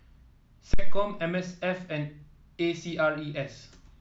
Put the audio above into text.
SecCom M S F and A C R E S